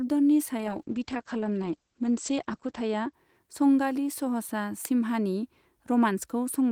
सायाव बिथा खालामनाय मोनसे आखुथाया संगालि सहसा सिम्हानि रमांसखौ